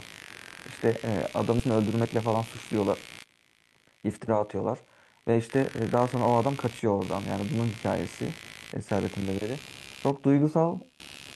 İşte e, adamı karısını öldürmekle falan suçluyorlar. iftira atıyorlar. Ve işte e, daha sonra o adam kaçıyor oradan. Yani bunun hikayesi Esaretin Bedeli. Çok duygusal